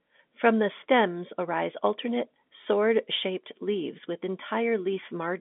From the stems arise alternate, sword-shaped leaves with entire leaf